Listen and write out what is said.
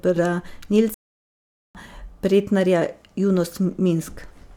branilca Pretnarja Junost Minsk.